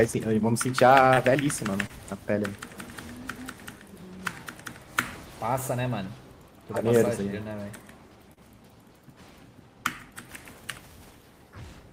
vamos sentir a velhice, mano, na pele. Passa, né, mano? Tudo Maneiro, né, velho?